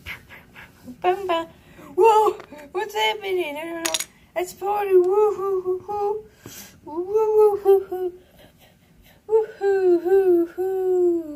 boom. Whoa, what's happening? I don't know. It's party. Woo, hoo, hoo, hoo. Woo, woo, hoo, hoo. Woo, hoo, hoo, hoo.